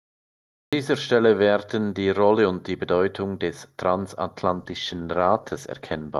dieser Stelle werden die Rolle und die Bedeutung des Transatlantischen Rates erkennbar.